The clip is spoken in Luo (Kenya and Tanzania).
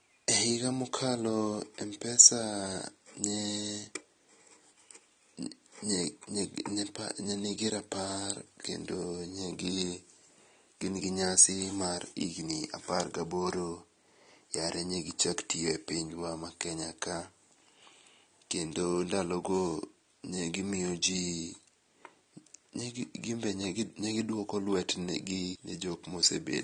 higa mokalo M-Pesa nye nigi rapar kendo nye gin gi nyasi mar higni apar gaboro yare nye gichak tiyo e pinjwa ma Kenya ka kendo ndalogo nyegimiyo jii nye giduoko lwetgi ne jok mosebedo